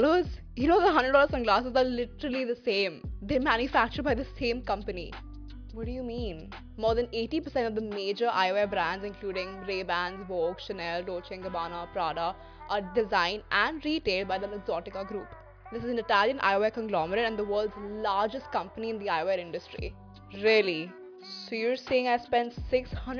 You know, the $100 sunglasses are literally the same. They're manufactured by the same company. What do you mean? More than 80% of the major eyewear brands, including Ray-Bans, Vogue, Chanel, Dolce & Gabbana, Prada, are designed and retailed by the Luxottica Group. This is an Italian eyewear conglomerate and the world's largest company in the eyewear industry. Really? So you're saying I spent $600